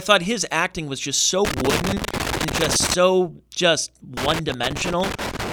thought his acting was just so wooden and just so just one dimensional